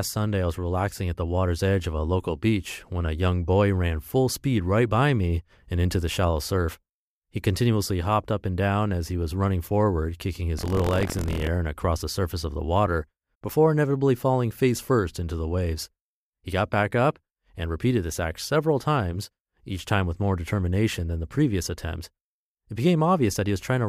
Sunday, I was relaxing at the water's edge of a local beach when a young boy ran full speed right by me and into the shallow surf. He continuously hopped up and down as he was running forward, kicking his little legs in the air and across the surface of the water, before inevitably falling face first into the waves. He got back up and repeated this act several times, each time with more determination than the previous attempt. It became obvious that he was trying to